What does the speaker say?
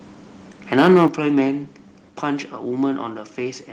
an unemployed man punched a woman on the face